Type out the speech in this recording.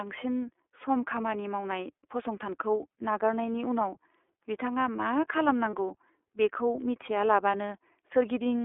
बांसिन सम खामानि मावनाय फसंथानखौ नागारनायनि उनाव बिथाङा मा खालामनांगौ बेखौ मिथियालाबानो सोरगिदिं